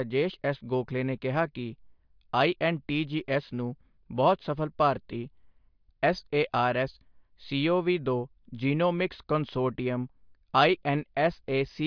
Rajesh S Gokhale ਨੇ ਕਿਹਾ ਕਿ ਆਈਐੱਨਟੀਜੀਐੱਸ ਨੂੰ ਬਹੁਤ ਸਫ਼ਲ ਭਾਰਤੀ ਐੱਸਏਆਰਐੱਸ ਸੀਓਵੀ ਦੋ ਜੀਨੋਮਿਕਸ ਕੰਸੋਰਟੀਅਮ ਆਈਐੱਨਐੱਸਏਸੀਓਜੀ